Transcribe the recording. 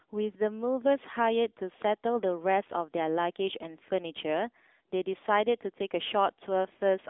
with the movers hired to settle the rest of their luggage and furniture they decided to take a short tour first